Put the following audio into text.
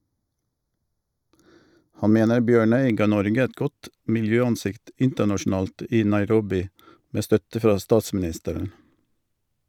Han mener Bjørnøy ga Norge et godt miljøansikt internasjonalt i Nairobi, med støtte fra statsministeren.